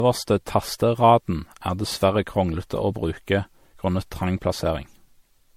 øverste tasteraden er dessverre kronglete å bruke grunnet trang plassering.